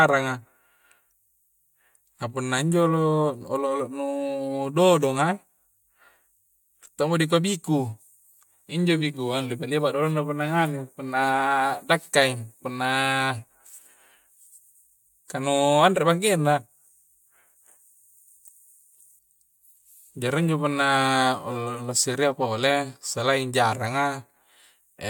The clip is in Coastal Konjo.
jaranga, a punna injo lo olo-olo nu dodonga tomodikodiku injo ri kua anre memang na dodona punna nganu punna dakkai punna kah nu anre bangkenna jari injo punna ollong-olo siria pole salain jaranga